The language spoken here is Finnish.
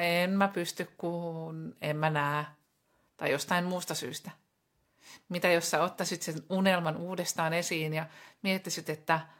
en mä pysty, kun en mä näe, tai jostain muusta syystä. Mitä jos sä ottaisit sen unelman uudestaan esiin ja miettisit, että